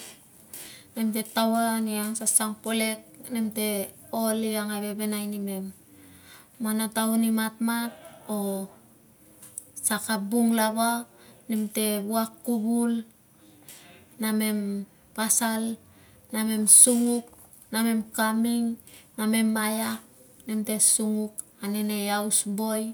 nem te taoa ni angsansang polek, nem te ol i angaivevenai nimem. Man a taun i matmat o saka bung lava nem te wuak kuvul. Namem pasal, namem sunguk, namem kaming, namem maiak, nem te sunguk ane nei ausboi